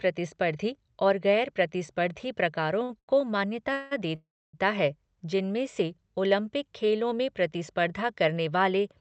प्रतिस्पर्धी और गैर प्रतिस्पर्धी प्रकारों को मान्यता देता है, जिनमें से ओलंपिक खेलों में प्रतिस्पर्धा करने वाले